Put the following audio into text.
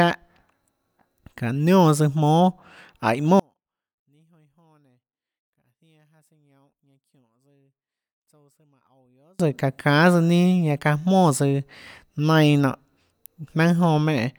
çáhå niónã tsøã jmónâ aíhå monè ninâ jonã iã jonã nénå çáhå zianã janã søã ñounhå ñanã çiónhå tsøã tsouã søã mánhå oúå guiohà tsøã ça ãçánâ tsøã ninâ ñanã çaã jmóã tsøã nainhã nonê jmaønâ jonã menè